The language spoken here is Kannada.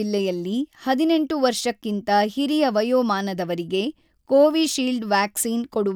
ಜಿಲ್ಲೆಯಲ್ಲಿ ಹದಿನೆಂಟು ವರ್ಷಕ್ಕಿಂತ ಹಿರಿಯ ವಯೋಮಾನದವರಿಗೆ ಕೋವಿಶೀಲ್ಡ್ ವ್ಯಾಕ್ಸಿನ್‌ ಕೊಡುವ